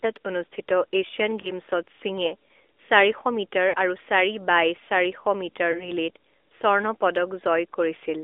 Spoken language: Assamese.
অনুষ্ঠিত এছিয়ান গেমছত সিঙে চাৰি শ মিটাৰ আৰু চাৰি বাই চাৰি শ মিটাৰ ৰিলে'ত স্বৰ্ণ পদক জয় কৰিছিল।